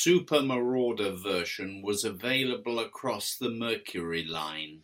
Marauder" version was available across the Mercury line.